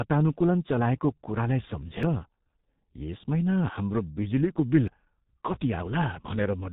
वातानुकूलन चलाएको कुरालाई सम्झेर यस महिना हाम्रो बिजुलीको बिल कति आउला भनेर म